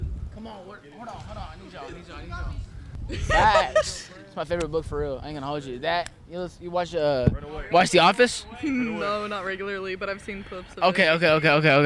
Come on, hold on, hold on. I need y'all. I need y'all. I need y'all. Facts my favorite book for real. I ain't gonna hold you. That you listen, you watch uh watch The Office? no, not regularly, but I've seen clips. Of Okay, it. okay, okay, okay,